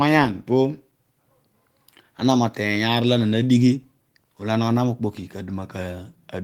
umoghoyan, ana nuodiey aar olo ana nedighi moteeny okpoki kaduma kaduma